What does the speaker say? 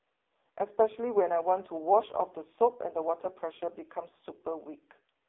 especially when I want to wash off the soap and the water pressure becomes super weak